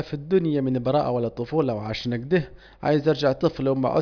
في الدينا من البراءة والطفولة وعشان اكده عايز ارجع طفل ومعدتش